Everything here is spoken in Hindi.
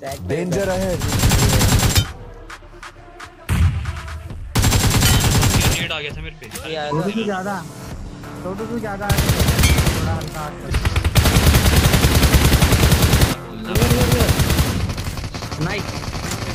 डेंजर है ग्रेनेड आ गया था मेरे पे बहुत ही ज्यादा छोटू तू ज्यादा है थोड़ा हल्का नाइस